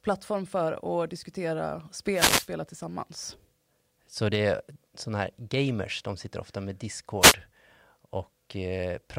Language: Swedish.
plattform för att diskutera spel och spela tillsammans. Så det är sådana här gamers, de sitter ofta med Discord och eh,